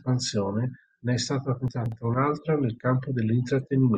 espansione ne è stata tentata un'altra nel campo dell'intrattenimento.